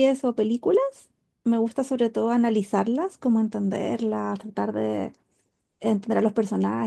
o películas. Me gusta sobre todo analizarlas, como entenderlas, tratar de entender a los personajes,